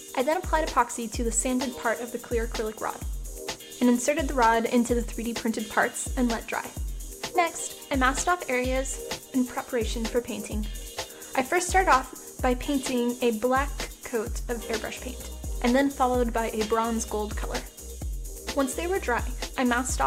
I then applied epoxy to the sanded part of the clear acrylic rod, and inserted the rod into the 3D printed parts and let dry. Next, I masked off areas in preparation for painting. I first started off by painting a black coat of airbrush paint, and then followed by a bronze gold color. Once they were dry, I masked